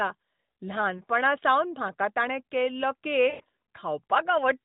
ल्हानपणासावन म्हाका ताणें केल्लो केक खावपाक आवडटा.